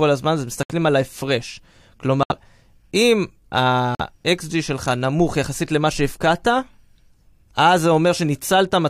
כל הזמן, זה מסתכלים על ההפרש. כלומר, אם ה-XG שלך נמוך יחסית למה שהפקעת, אז זה אומר שניצלת